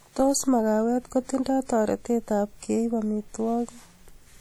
Tos makawet kotindoi toretetab keib amitwogik